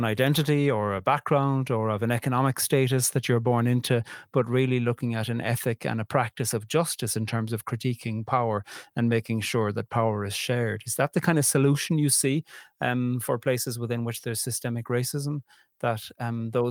identity or a background or of an economic status that you're born into, but really looking at an ethic and a practice of justice in terms of critiquing power and making sure that power is shared. Is that the kind of solution you see um, for places within which there's systemic racism? That um, those